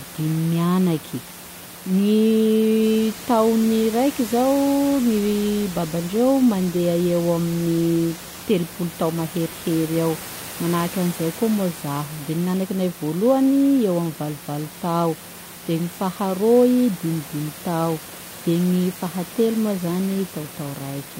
dimy mianaky, gny taon'ny raiky zao, gny babandreo mandeha eo amin'ny telo-polo tao maherihery eo, manahak'izay koà moa zaho, de ny gn'anakinay voalohany eo eo amin'ny valo tao, de ny faharoy dimidimy tao, d gny fahatelo moa zany taotao raiky.